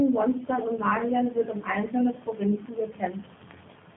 Monstern und Magiern wird um einzelne Provinzen gekämpft.